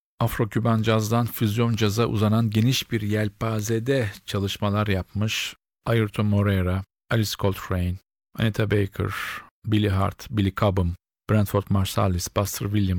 Afro-Küban cazdan füzyon caza uzanan geniş bir yelpazede çalışmalar yapmış. Ayrton Moreira, Alice Coltrane, Anita Baker, Billy Hart, Billy Cobham, Brentford Marsalis, Buster Williams,